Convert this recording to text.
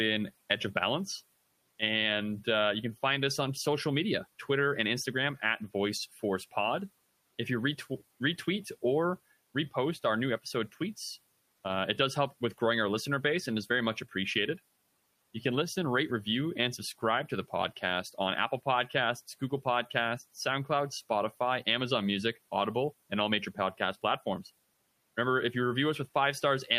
in Edge of Balance. And uh, you can find us on social media Twitter and Instagram at Voice Force Pod. If you retweet, retweet or repost our new episode tweets, uh, it does help with growing our listener base and is very much appreciated. You can listen, rate, review, and subscribe to the podcast on Apple Podcasts, Google Podcasts, SoundCloud, Spotify, Amazon Music, Audible, and all major podcast platforms. Remember, if you review us with five stars and